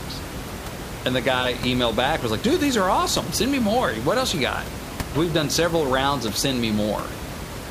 songs and the guy emailed back was like dude these are awesome send me more what else you got we've done several rounds of send me more